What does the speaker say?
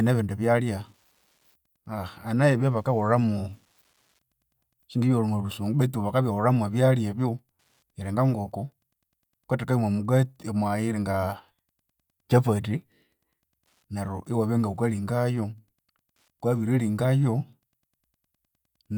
yine ebindibyalya hane ebyabakahulhamu sindibyahulha omolhusungu betu bakabyahulhamu byalya ebyo yiringa ngoko, wukatheka yomwamugati yomwayiringa chapati neryu iwabya ngawukalinga yo, wukabya waririlhingayo,